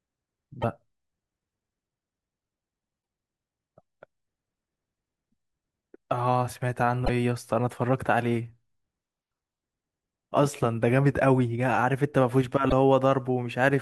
ده اه سمعت عنه ايه يا اسطى انا اتفرجت عليه اصلا ده جامد قوي جا- عارف انت ما فيهوش بقى اللي هو ضرب ومش عارف